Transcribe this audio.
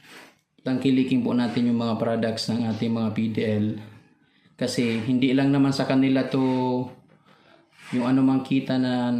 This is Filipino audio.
tangkilikin po natin yung mga products ng ating mga PDL kasi hindi lang naman sa kanila to yung anumang kita na,